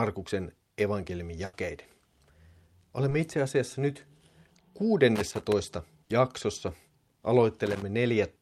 Markuksen evankeliumin jakeiden. Olemme itse asiassa nyt 16 jaksossa. Aloittelemme neljättä